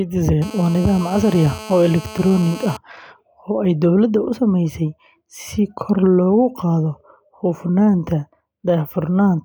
eCitizen waa nidaam casri ah oo elektaroonig ah oo ay dowladda u samaysay si kor loogu qaado hufnaanta, daahfurnaanta